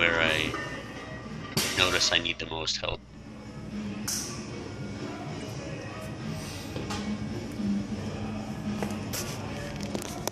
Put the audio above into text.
where I notice I need the most help.